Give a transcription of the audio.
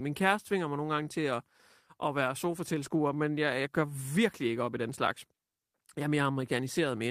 Min kæreste tvinger mig nogle gange til at, at være sofatilskuer, men jeg, jeg gør virkelig ikke op i den slags. Jeg er mere amerikaniseret med